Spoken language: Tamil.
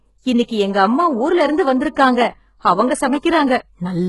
இன்னிக்கு எங்க அம்மா ஊர்ல இருந்து வந்துருக்காங்க அவங்க சமைக்கிறாங்க, நல்லா